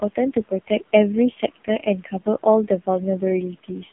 important to protect every sector and cover all the vulnerabilities